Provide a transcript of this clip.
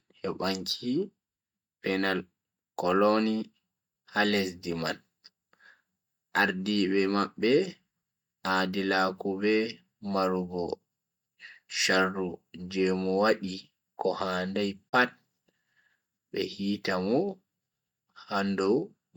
hebanki penal colony ha lesdi man. ardiibe marbe aadilaaku be marugo shardu je Mo wadi ko handai pat be hiita mo ha bndu